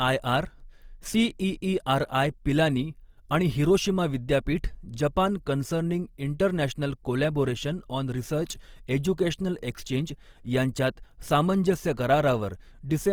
CEERI, Pilani आणि Hiroshima विद्यापीठ, Japan concerning international collaboration on research, educational exchange यांच्यात सामंजस्य करारावर